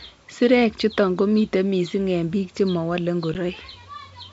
Sirek chutok komite mising eng' biik chemowole ngoroik